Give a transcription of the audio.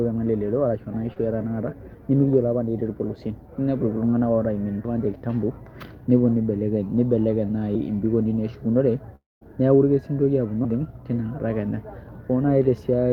iyiook arashu eneim orpolosie amu iidim aima kando kando nibelekeny naai mbikoni naashukunore neeku irkesin intokiki aaponu aajing'